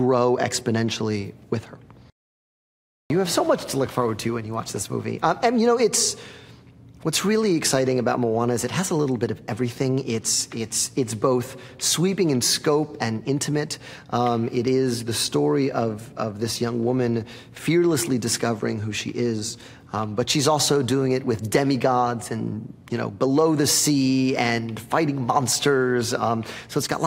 grow exponentially with her. You have so much to look forward to when you watch this movie. Um, and you know, it's, What's really exciting about Moana is it has a little bit of everything. It's, it's, it's both sweeping in scope and intimate. Um, it is the story of, of this young woman fearlessly discovering who she is um, but she's also doing it with demigods and you know below the sea and fighting monsters. Um, so it's got